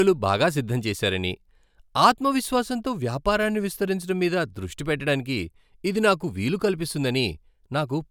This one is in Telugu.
బాగా సిద్ధం చేసారని, ఆత్మవిశ్వాసంతో వ్యాపారాన్ని విస్తరించడం మీద దృష్టి పెట్టడానికి ఇది నాకు వీలు కల్పిస్తుందని నాకు